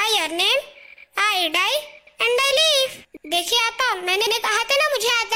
bye your name I die and I leave देखिए आपा मैंने कहा था ना मुझे आता